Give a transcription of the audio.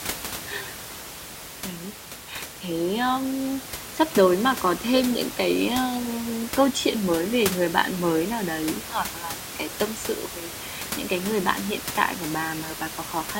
đấy Thế um, sắp tới mà có thêm những cái um, câu chuyện mới về người bạn mới nào đấy hoặc là những cái tâm sự về những cái người bạn hiện tại của bà mà bà có khó khăn